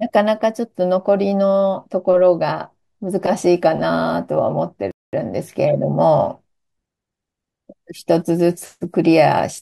なかなかちょっと残りのところが難しいかなとは思ってるんですけれども、一つずつクリアし